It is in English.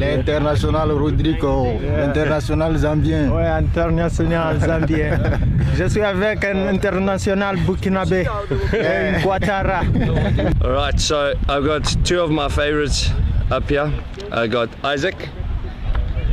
Yeah. L'International Rodrigo, yeah. International Zambien. Oui, International Zambien. Je suis avec un international Burkinabé, Guatara. All right, so I've got two of my favourites up here. I got Isaac,